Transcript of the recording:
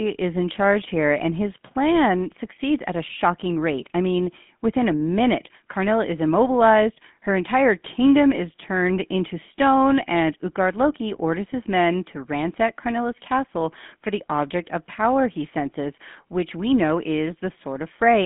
is in charge here, and his plan succeeds at a shocking rate. I mean, within a minute, Karnilla is immobilized, her entire kingdom is turned into stone, and Utgard Loki orders his men to ransack Karnilla's castle for the object of power he senses, which we know is the Sword of Frey,